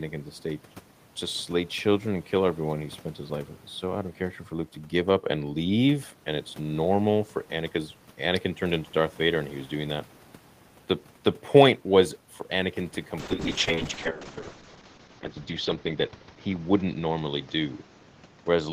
Anakin to stay, just slay children and kill everyone he spent his life with? It's so out of character for Luke to give up and leave, and it's normal for Anakin's Anakin turned into Darth Vader and he was doing that. The the point was for Anakin to completely change character and to do something that he wouldn't normally do. Whereas